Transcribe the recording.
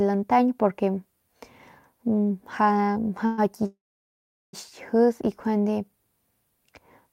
lantañ porque mja mjau ki xkjis y njuande